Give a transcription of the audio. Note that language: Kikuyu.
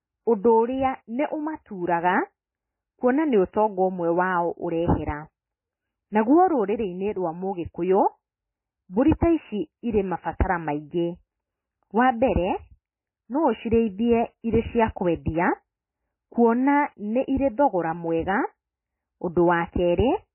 ũndũ ũrĩa nĩ ũmaturaga, kuona nĩ ũtonga ũmwe wao ũrehera. Na ruo rũrĩrĩ-inĩ rwa mũgĩkũyũ, mbũri ta ici irĩ mabataro maingĩ, wa mbere, no ũcirĩithie irĩ cia kwendia kuona nĩ irĩ thogora mwega. Ũndũ wa kerĩ,